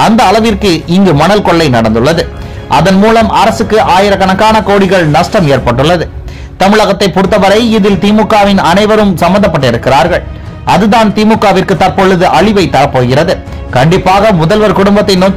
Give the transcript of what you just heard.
அந்த அளவிற்கு இங்கு மணல் கொள்ளை நடந்துள்ளது அதன் மூலம் அரசுக்கு ஆயிரக்கணக்கான கோடிகள் நஷ்டம் ஏற்பட்டுள்ளது தமிழகத்தை பொறுத்தவரை இதில் திமுகவின் அனைவரும் சம்பந்தப்பட்டிருக்கிறார்கள் அதுதான் திமுகவிற்கு தற்பொழுது அழிவை தரப்போகிறது கண்டிப்பாக முதல்வர் குடும்பத்தை